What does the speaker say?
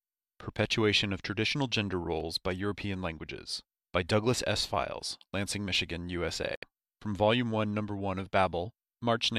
Perpetuation of Traditional Gender Roles by European Languages by Douglas S. Files, Lansing, Michigan, USA. From Volume 1, Number 1 of Babel, March